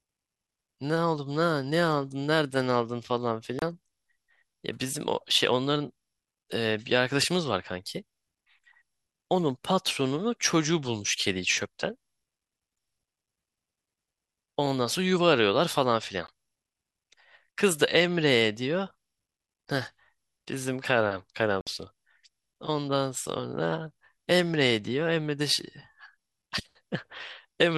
Ne oğlum ne ne aldın nereden aldın falan filan. Ya bizim o şey onların e, bir arkadaşımız var kanki. Onun patronunu çocuğu bulmuş kediyi çöpten. Ondan sonra yuva arıyorlar falan filan. Kız da Emre'ye diyor. Bizim Karam, Karamsu. Ondan sonra Emre'ye diyor. Emre de, şey- Emre